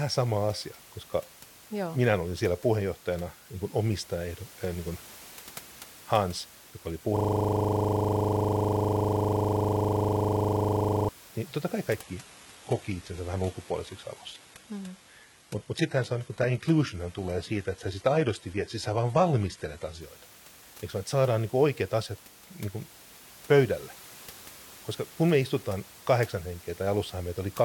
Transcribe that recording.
vähän sama asia, koska Joo. minä olin siellä puheenjohtajana, niin kuin omistaja ehdo, äh, niin kuin Hans, joka oli puheenjohtaja, Niin totta kai kaikki koki itsensä vähän ulkopuoliseksi alussa. Mm-hmm. Mutta mut sittenhän se on, niin tämä inclusionhan tulee siitä, että sä sitä aidosti viet, siis sä vaan valmistelet asioita. Eikö vaan, että saadaan niin oikeat asiat niin pöydälle. Koska kun me istutaan kahdeksan henkeä, tai alussahan meitä oli